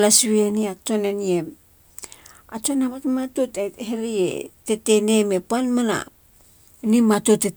katolaswiyeni. a tson eni a tson a matmatot. e hereye tetene me pan mena ni matot i